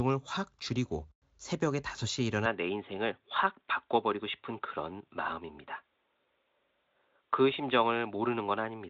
확 줄이고 새벽에 5시에 일어나 내 인생을 확 바꿔버리고 싶은 그런 마음입니다. 그 심정을 모르는 건 아닙니다.